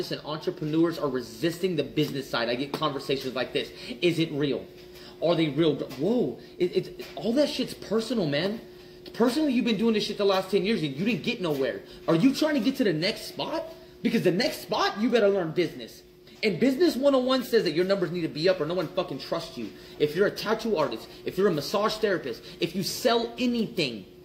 and entrepreneurs are resisting the business side. I get conversations like this Is it real? Are they real? Whoa, it, it all that shit's personal, man personally, you've been doing this shit the last 10 years and you didn't get nowhere. Are you trying to get to the next spot? Because the next spot, you better learn business. And Business 101 says that your numbers need to be up or no one fucking trusts you. If you're a tattoo artist, if you're a massage therapist, if you sell anything,